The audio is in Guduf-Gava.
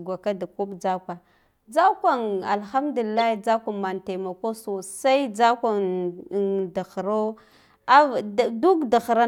kam tzakom alhamdullillah tzak am man taima ko sosai tzak ann dik khiro ai duk dik khirana